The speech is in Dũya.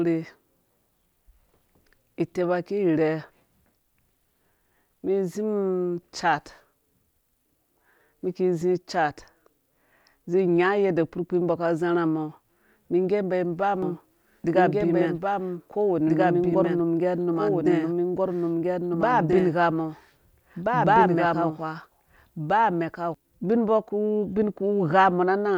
iteba irhɛ mi izim ucharti umum ki izi chartt uzu unya yede kurkpi umgɔ aka azarha mɔ umum nggɛ umum iba inba idika abimɛn kɛ wede num umum igɔ unum bgge unum adɛɛ ba ubingha mɔ ba omɛ ka hwa ubinmbɔ kuwu binkugha mɔ na inang